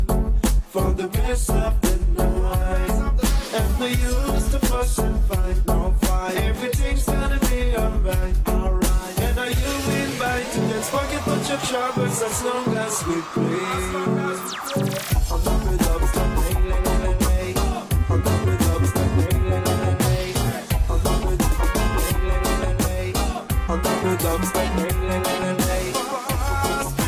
for the rest of the night. And we used to fuss and fight, no fight. Everything's gonna be alright, alright. And are you invited? Let's forget about your troubles as long as we play.